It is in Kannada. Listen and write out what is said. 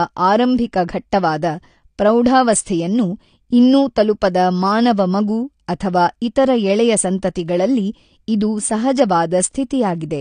ಆರಂಭಿಕ ಘಟ್ಟವಾದ ಪ್ರೌಢಾವಸ್ಥೆಯನ್ನು ಇನ್ನೂ ತಲುಪದ ಮಾನವ ಮಗು ಅಥವಾ ಇತರ ಎಳೆಯ ಸಂತತಿಗಳಲ್ಲಿ ಇದು ಸಹಜವಾದ ಸ್ಥಿತಿಯಾಗಿದೆ.